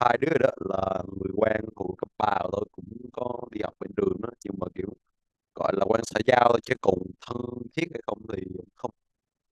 hai đứa rồi đó là người quen hồi cấp ba của tôi cũng có đi học bên trường đó nhưng mà kiểu gọi là quen xã giao thôi chứ còn thân thiết hay không thì không